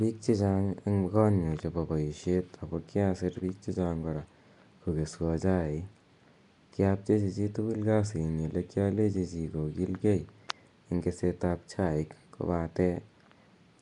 piik che chang' en kotnyu chepo poishet ako kiasir piik che chang' kora kokeswa chaiik. Kiapchechi chi tugul kasitnyi ako ki alechi chi age tugul kokil gei eng' keset ap chaik kopate